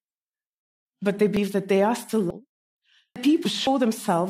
but they believe that they are still lovable. people show themselves